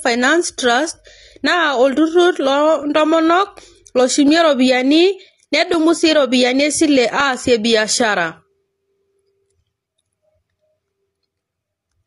Finance Trust naa olturur loo ntomonok loshumie iropiyiani ,nedumu sii iropiyiani e sile aasie biashara.